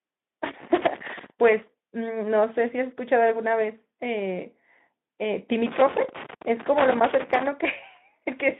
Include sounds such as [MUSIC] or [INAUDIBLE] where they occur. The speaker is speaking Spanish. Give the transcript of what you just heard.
[LAUGHS] Pues mm, no sé si has escuchado alguna vez eh, eh, Timmy Trumpet. Es como lo más cercano que, [LAUGHS] que